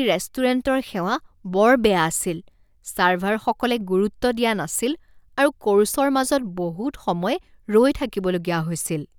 ৰেষ্টুৰেণ্টৰ সেৱা বৰ বেয়া আছিল। চাৰ্ভাৰসকলে গুৰুত্ব দিয়া নাছিল আৰু কৰ্ছৰ মাজত বহুত সময় ৰৈ থাকিবলগীয়া হৈছিল।